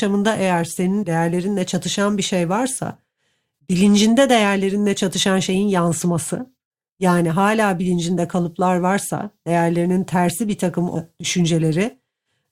yaşamında eğer senin değerlerinle çatışan bir şey varsa, bilincinde değerlerinle çatışan şeyin yansıması, yani hala bilincinde kalıplar varsa, değerlerinin tersi bir takım düşünceleri